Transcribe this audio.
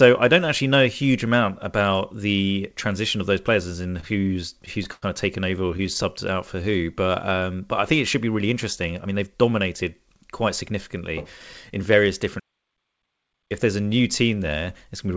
so I don't actually know a huge amount about the transition of those players, as in who's who's kind of taken over or who's subbed out for who. But um, but I think it should be really interesting. I mean, they've dominated quite significantly in various different if there's a new team there, it's going to be